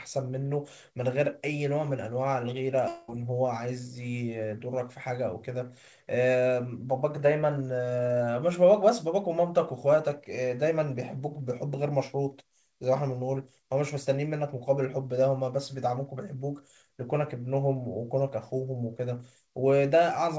احسن منه من غير اي نوع من انواع الغيرة او ان هو عايز يضرك في حاجة او كده آم، باباك دايما آه، مش باباك بس باباك ومامتك واخواتك آه، دايما بيحبوك بحب غير مشروط زي ما احنا بنقول هو مش مستنيين منك مقابل الحب ده هما بس بيدعموك وبيحبوك لكونك ابنهم وكونك اخوهم وكده وده اعظم